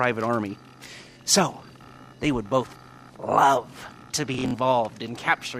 private army. So, they would both love to be involved in capturing